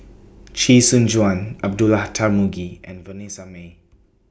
Chee Soon Juan Abdullah Tarmugi and Vanessa Mae